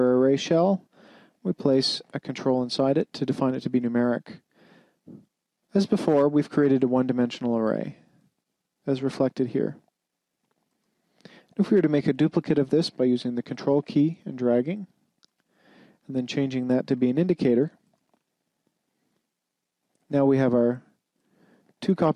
our array shell. We place a control inside it to define it to be numeric. As before, we've created a one-dimensional array, as reflected here. If we were to make a duplicate of this by using the control key and dragging, and then changing that to be an indicator, now we have our two copies